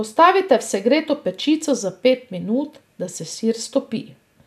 Postavite v segreto pečico za pet minut, da se sir stopi.